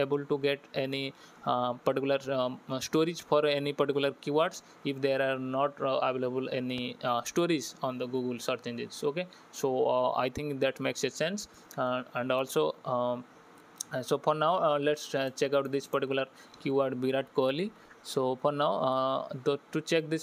able to get any uh, particular um, storage for any particular keywords if there are not uh, available any storage on the google search engines okay so i think that makes a sense and also um, so for now let's check out this particular keyword virat kohli so for now uh, the, to check this